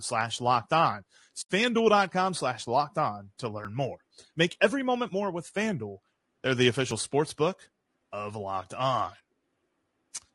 slash locked on. It's fanduel.com slash locked on to learn more. Make every moment more with Fanduel. They're the official sports book of Locked On.